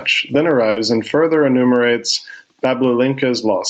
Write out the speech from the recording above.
then arrives and further enumerates Babulenka's